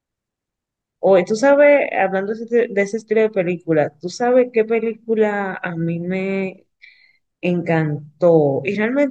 Oye, tú sabes, hablando de ese, de ese estilo de película, ¿tú sabes qué película a mí me, encantó. Y realmente